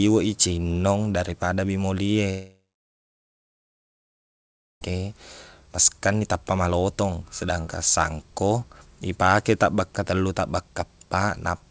liweq i cinnong daripada bimoli e ipake maseqkanni tappa malotong sedangkang sangko ipake taqbakke tellu taqbakke eppaq nappai